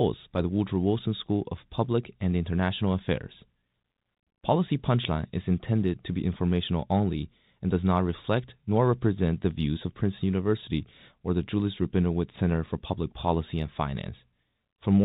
Polls by the Woodrow Wilson School of Public and International Affairs. Policy Punchline is intended to be informational only and does not reflect nor represent the views of Princeton University or the Julius Rabinowitz Center for Public Policy and Finance. For more